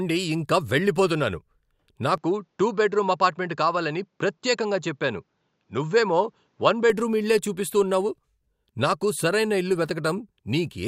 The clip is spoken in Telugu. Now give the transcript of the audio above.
నుండి ఇంక వెళ్ళిపోతున్నాను. నాకు టూ బెడ్రూమ్ అపార్ట్మెంట్ కావాలని ప్రత్యేకంగా చెప్పాను, నువ్వేమో వన్ బెడ్రూమ్ ఇళ్ళే చూపిస్తూ ఉన్నావు. నాకు సరైన ఇల్లు వెతకటం